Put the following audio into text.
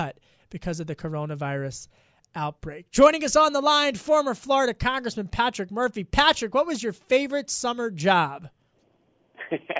cut because of the coronavirus outbreak. Joining us on the line, former Florida Congressman Patrick Murphy. Patrick, what was your favorite summer job?